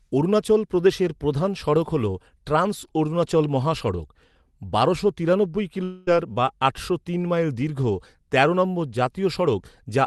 অরুণাচল প্রদেশের প্রধান সড়ক হল ট্রান্স অরুণাচল মহাসড়ক, বারোশো তিরানব্বই কিলোমিটার বা আটশো তিন মাইল দীর্ঘ তেরো নম্বর জাতীয় সড়ক যা